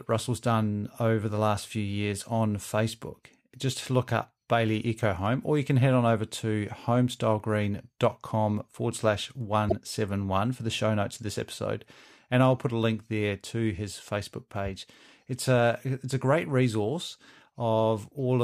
Russell's done over the last few years on Facebook. Just look up Baillie Eco Home, or you can head on over to homestylegreen.com forward slash 171 for the show notes of this episode. And I'll put a link there to his Facebook page. It's a, it's a great resource of all